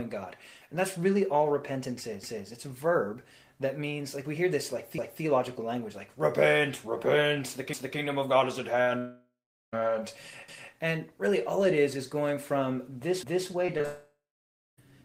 God. And that's really all repentance is it's a verb that means like we hear this like theological language like repent repent the kingdom of god is at hand repent and really all it is is going from this way doesn't